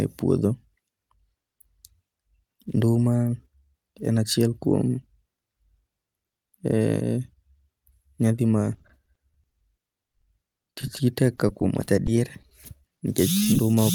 e puodho. Nduma en achiel kuom nyadhi ma tijgi tek ka kuom wacho adier nikech nduma ok